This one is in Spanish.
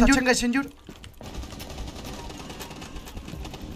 Tachanga y Sinjur.